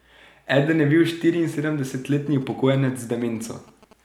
Eden je bil štiriinsedemdesetletni upokojenec z demenco.